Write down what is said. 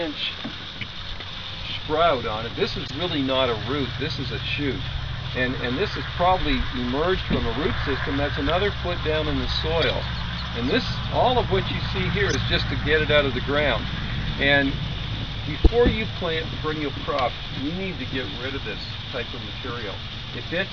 inch sprout on it. This is really not a root, this is a shoot. And, and this has probably emerged from a root system that's another foot down in the soil. And this, all of what you see here is just to get it out of the ground. And before you plant perennial crops, your crop, you need to get rid of this type of material. If it's